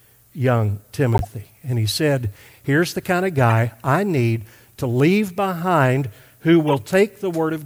young Timothy. And he said, Here's the kind of guy I need to leave behind who will take the Word of